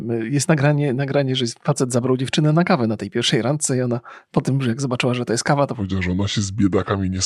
jest nagranie, nagranie, że facet zabrał dziewczynę na kawę na tej pierwszej randce i ona po tym, że jak zobaczyła, że to jest kawa, to powiedziała, że ona się z biedakami nie